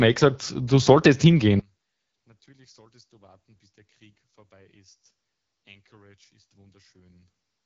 einmal gesagt, du solltest hingehen. Natürlich solltest du warten, bis der Krieg vorbei ist. Anchorage ist wunderschön,